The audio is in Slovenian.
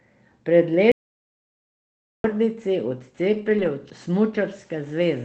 Pred leti nordijci odcepili od smučarske zveze.